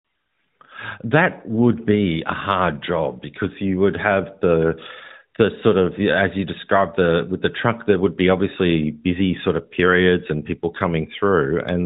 That would be a hard job because you would have the the sort of as you described the with the truck there would be obviously busy sort of periods and people coming through and